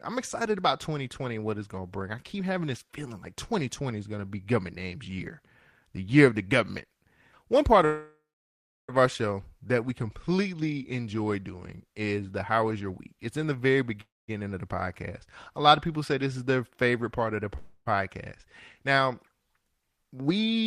I'm excited about 2020 and what it's gonna bring. I keep having this feeling like 2020 is gonna be Gubmint Names year, the year of the government. One part of our show that we completely enjoy doing is the How is Your Week? It's in the very beginning of the podcast. A lot of people say this is their favorite part of the podcast. Now, we